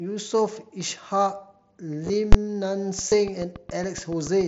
Yusof Ishak Lim Nang Seng and Alex Josey